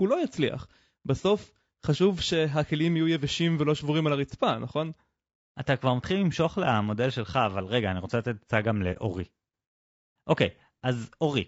כולו יצליח. בסוף, חשוב שהכלים יהיו יבשים ולא שבורים על הרצפה, נכון? אתה כבר מתחיל למשוך למודל שלך, אבל רגע, אני רוצה לתת עצה גם לאורי. אוקיי, אז אורי,